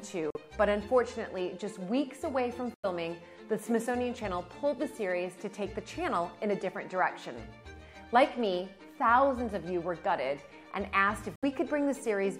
two, but unfortunately, just weeks away from filming, the Smithsonian Channel pulled the series to take the channel in a different direction. Like me, thousands of you were gutted and asked if we could bring the series